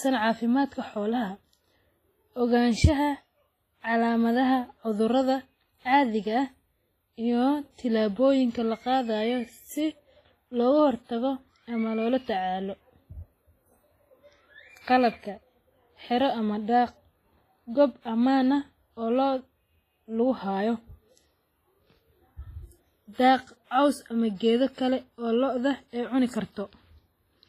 cafimadka xoolaha, oganshaha calamadhatka curadhadha caadiga aah iyoo tilaboyinka lagadhayo sii logo hortago ama loo latacaalo qalabka xiira ama daaq goob ama lo`oo lagu haayo daag, coos ama geedho kale oo lo`o dha ay cuni karto.